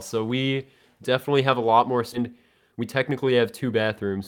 So we definitely have a lot more and we technically have two bathrooms